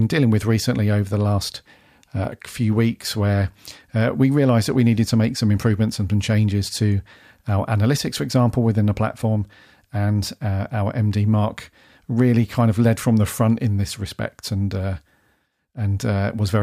dealing with recently over the last uh, few weeks, where uh, we realised that we needed to make some improvements and some changes to our analytics, for example, within the platform. And uh, our MD Mark really kind of led from the front in this respect and uh, and uh, was very